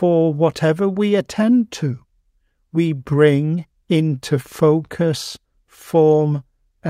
For whatever we attend to, we bring into focus, form,